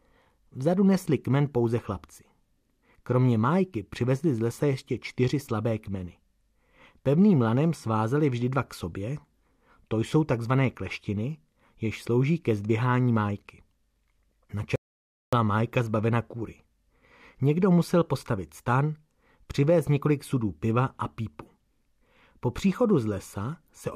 Vzadu nesli kmen pouze chlapci. Kromě májky přivezli z lesa ještě čtyři slabé kmeny. Pevným lanem svázali vždy dva k sobě, to jsou takzvané kleštiny, jež slouží ke zdvihání májky. Na byla májka zbavena kůry. Někdo musel postavit stan, přivézt několik sudů piva a pípu. Po příchodu z lesa se